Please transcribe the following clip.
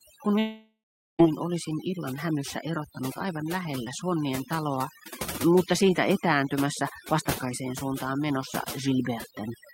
kun kuin olisin illan hämyssä erottanut aivan lähellä Suonnien taloa mutta siitä etääntymässä vastakkaiseen suuntaan menossa Gilberten,